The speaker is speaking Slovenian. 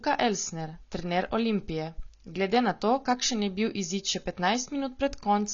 Elsner, trener Olimpije: "Glede na to, kakšen je bil izid še petnajst minut pred koncem,